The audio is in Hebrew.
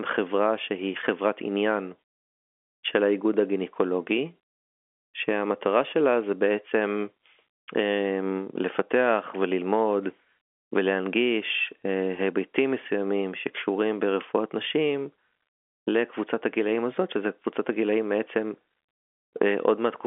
חברה שהיא חברת עניין של האיגוד הגינקולוגי, שהמטרה שלה זה בעצם אמ, לפתח וללמוד ולהנגיש אה, היבטים מסוימים שקשורים ברפואת נשים לקבוצת הגילאים הזאת שזה קבוצת הגילאים בעצם אה, עוד מהתקופה